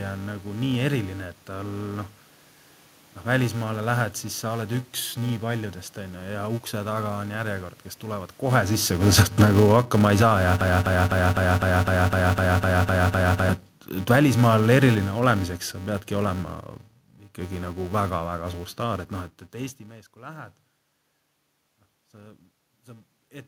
on nagu nii eriline, et tal noh noh, välismaale lähed, siis sa oled üks nii paljudest, on ju, ja ukse taga on järjekord, kes tulevad kohe sisse, kui sa sealt nagu hakkama ei saa ja noh, et välismaal eriline olemiseks sa peadki olema ikkagi nagu väga-väga suur staar, et noh, et, et Eesti mees, kui lähed, noh, sa, sa, et